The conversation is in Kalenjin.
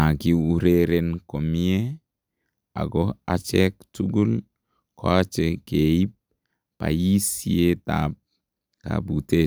Makiureren komyee ako achek tukul koache keiib bayisyeetab kabuutet